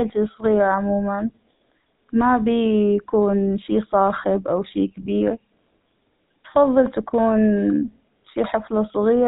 عيلتى الصغيرة عموماً، مأبى يكون شى صاخب أو شى كبير ، أفضل تكون شى حفلة صغيرة